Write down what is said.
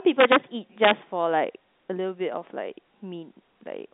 people just eat just for like a little bit of like me~ like what